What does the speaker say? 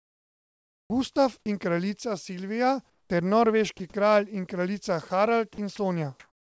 Gustaf in kraljica Silvija ter norveški kralj in kraljica, Harald in Sonja.